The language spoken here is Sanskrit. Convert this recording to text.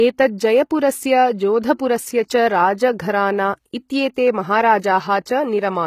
एतत् जयपुरस्य, जोधपुरस्य च राजघराना इत्येते महाराजाः च निरमान्।